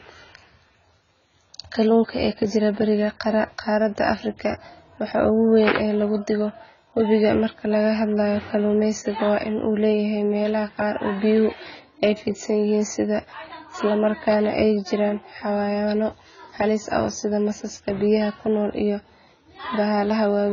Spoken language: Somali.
kalluunka ee ka jira bariga qaaradda afrika. Waxa ugu weyn ee lagu digo wabigan marka laga hadlayo kalluumeysiga waa in uu leeyahay meelaha qaar oo biyuhu aad u fidsan yihiin isla markaana ay ku jiraan xayawaanno halis ah sida masaska biyaha ku nool iyo bahalaha